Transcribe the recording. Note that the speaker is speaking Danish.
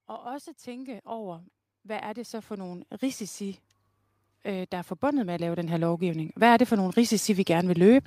og også tænke over, hvad er det så for nogle risici, øh, der er forbundet med at lave den her lovgivning? Hvad er det for nogle risici, vi gerne vil løbe?